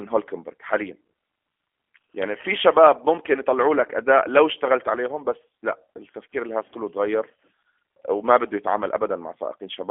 هولكنبرغ حاليا يعني في شباب ممكن يطلعوا لك اداء لو اشتغلت عليهم بس لا التفكير الهاس كله تغير وما بده يتعامل ابدا مع سائقين شباب